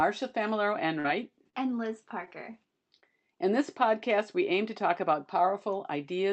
Marcia Familaro Enright and Liz Parker. In this podcast, we aim to talk about powerful ideas